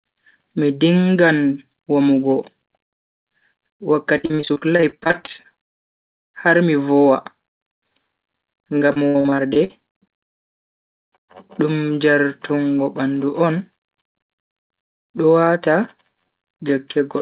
mi dingan womugo wakkati mi suklai pat har mi vowa. ngam womarde dum jartungo bandu on do wata jokke